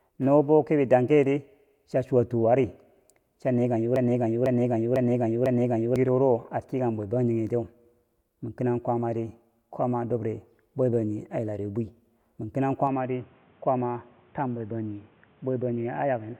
no wo bau ki dankendi chiya chuwatoo wari chiya nekang yulan dikeri wuro a tikang bwebangjinghe tiyeu ma kinong kwaama ti kwaama a dobre bwebangjinghe a yilare bwi mi kinong kwaama ti, kwaama tam bwebangjinghe, bwebangjinghe, a yaken